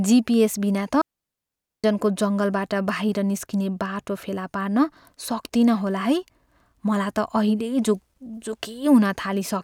GPS बिना त अमेजनको जङ्गलबाट बाहिर निस्किने बाटो फेला पार्न सक्तिनँ होला है। मलाई त अहिल्यै झुकझुकी हुन थालिसक्यो।